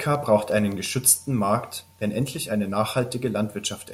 braucht einen geschützten Markt, wenn endlich eine nachhaltige Landwirtschaft